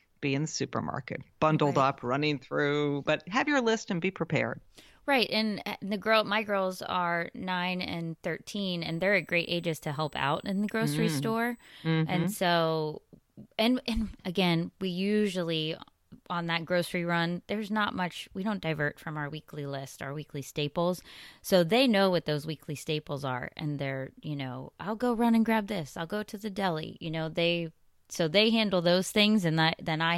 be in the supermarket, bundled right. up, running through, but have your list and be prepared. Right. And uh, the girl, my girls are nine and 13, and they're at great ages to help out in the grocery mm. store. Mm-hmm. And so, and, and again, we usually on that grocery run, there's not much, we don't divert from our weekly list, our weekly staples. So they know what those weekly staples are. And they're, you know, I'll go run and grab this, I'll go to the deli. You know, they, so they handle those things. And that, then I